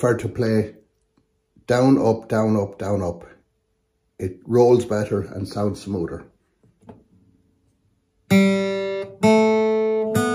to play down, up, down, up, down, up. It rolls better and sounds smoother.